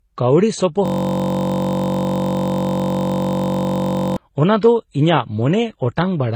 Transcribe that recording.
ᱠᱟᱹᱣᱰᱤ ᱥᱚᱯᱚᱦᱚᱫᱼᱟᱱ ᱚᱱᱟᱫᱚ ᱤᱧᱟᱹᱜ ᱢᱚᱱᱮᱭ ᱚᱴᱟᱝ ᱵᱟᱲᱟᱭ